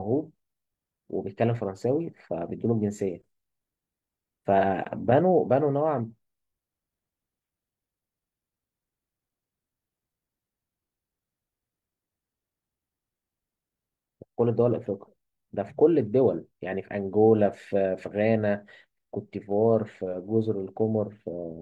موهوب وبيتكلم فرنساوي فبيدوله الجنسيه فبنوا بنوا نوعا في كل الدول الافريقيه ده في كل الدول يعني في انجولا في في غانا كوت ديفوار في جزر القمر في